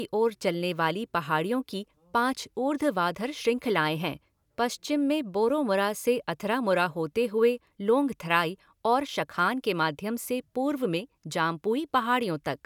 ओर चलने वाली पहाड़ियों की पाँच ऊर्ध्वाधर श्रृंखलाएँ हैं, पश्चिम में बोरोमुरा से अथरामुरा होते हुए लोंगथराई और शखान के माध्यम से पूर्व में जाम्पुई पहाड़ियों तक।